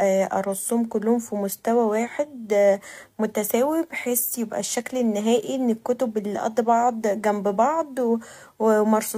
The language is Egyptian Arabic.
أرصهم كلهم في مستوي واحد متساوي بحيث ان يبقي الشكل نهائي للكتب اللي قد بعض جمب بعض ومرصوصين